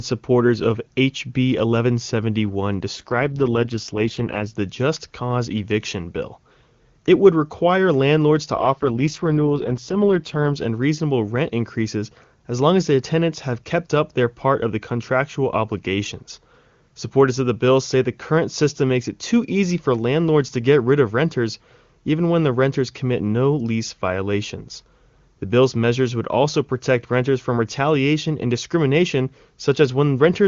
supporters of HB 1171 described the legislation as the Just Cause Eviction Bill. It would require landlords to offer lease renewals and similar terms and reasonable rent increases as long as the tenants have kept up their part of the contractual obligations. Supporters of the bill say the current system makes it too easy for landlords to get rid of renters, even when the renters commit no lease violations. The bill's measures would also protect renters from retaliation and discrimination, such as when renters